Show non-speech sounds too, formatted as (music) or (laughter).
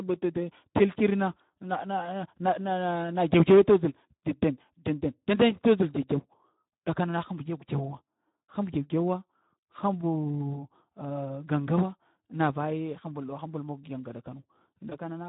bata t'il til tər na-na-na-na ɗew-dewe t''dzəl teŋ-teŋ-teŋ-teɗ t'dzəl ɗew-dew amma ɗakana na həm ba dew-dew wo həna ba dew-dew wa, həmbə (hesitation) gaŋga wa, na vaye həmbal hambal mog gaŋga ɗakana nu dakana na